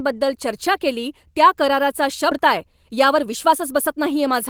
चर्चा केली त्या कराराचा शब्द मोडताय यावर विश्वासच बसत नाहीये माझा.